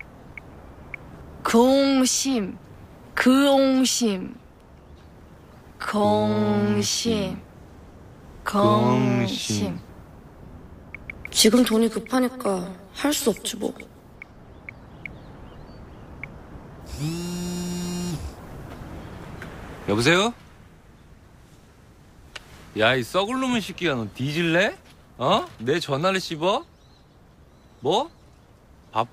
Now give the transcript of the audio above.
공심, 그옹심, 공심, 공심. 지금 돈이 급하니까 할 수 없지 뭐. 여보세요? 야, 이 썩을 놈의 새끼야, 너 뒤질래? 어? 내 전화를 씹어? 뭐?